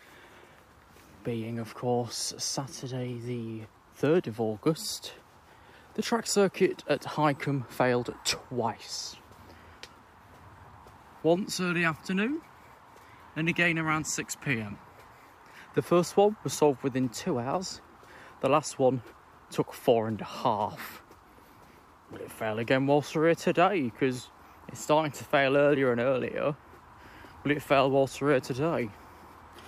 being of course Saturday the 3rd of August, the track circuit at Hykeham failed twice. Once early afternoon, and again around 6 pm. The first one was solved within two hours, the last one took four and a half. Will it fail again whilst we're here today? Because it's starting to fail earlier and earlier. Will it fail whilst we're here today?